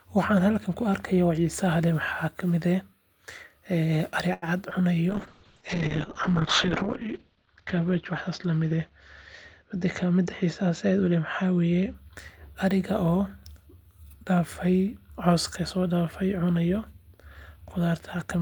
Waxaan halkan ku arkaa oo xiisa leh waxaa kamid ah ari cad oo cunaayo kabachka ariga oo cooska soo dafau oo cunaayo